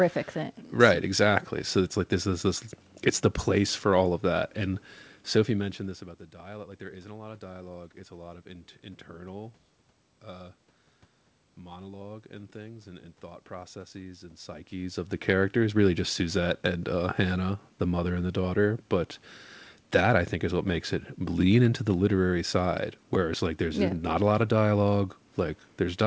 horrific things. Right, exactly. So it's like this this this it's the place for all of that. And Sophie mentioned this about the dialogue. Like there isn't a lot of dialogue. It's a lot of in- internal uh, monologue and things, and, and, thought processes and psyches of the characters. Really, just Suzette and uh, Hannah, the mother and the daughter. But that I think is what makes it lean into the literary side. Whereas like there's yeah. not a lot of dialogue. Like there's